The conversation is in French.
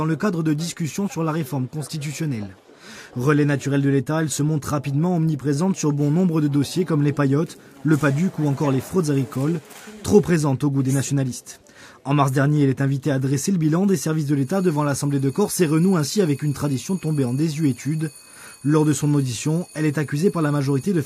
le cadre de discussions sur la réforme constitutionnelle. Relais naturel de l'État, elle se montre rapidement omniprésente sur bon nombre de dossiers comme les paillotes, le paduc ou encore les fraudes agricoles, trop présentes au goût des nationalistes. En mars dernier, elle est invitée à dresser le bilan des services de l'État devant l'Assemblée de Corse et renoue ainsi avec une tradition tombée en désuétude. Lors de son audition, elle est accusée par la majorité de